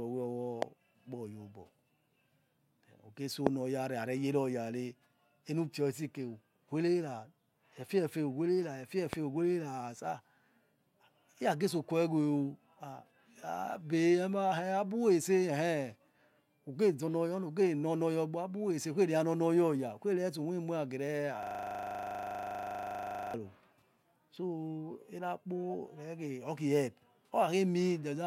woh ukpoyor obor oge so ni oya rare yeroyare enufio itseke uwere ra efefe uwerera as ha iyage sokoweweo ha ha abe aburetse ekhe eh uge zonoya nonor ya abu rese ukheri abonoya oya okhere tse umie ruragẹ whoghiro so erekpo okhei end orakhe mean